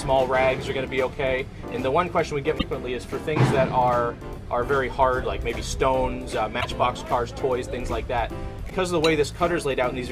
small rags are going to be okay. And the one question we get frequently is for things that are are very hard, like maybe stones, uh, matchbox cars, toys, things like that. Because of the way this cutter's laid out in these